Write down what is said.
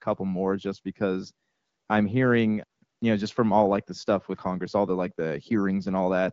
couple more just because I'm hearing, you know, just from all like the stuff with Congress, all the like the hearings and all that,